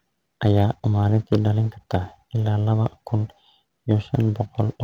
ayaa maalintii dhalin karta ilaa laba kun iyo shan boqol